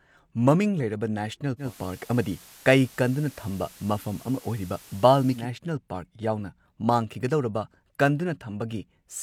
ꯃꯃꯤꯡ ꯂꯩꯔꯕ national park ꯑꯃꯗꯤ ꯀꯩ ꯀꯟꯗꯨꯅ ꯊꯝꯕ ꯃꯐꯝ ꯑꯃ ꯑꯣꯏꯔꯤꯕ ꯕꯥꯜꯃꯤꯀꯤ ꯅꯦꯁ꯭ꯅꯦꯜ ꯄꯥꯛ ꯌꯥꯎꯅ ꯃꯥꯡꯈꯤꯒꯗꯧꯔꯕ ꯀꯟꯗꯨꯅ ꯊꯝꯕꯒꯤ